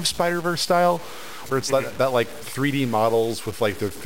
of Spider Verse style, where it's mm-hmm. that, that like 3D models with like they're, they're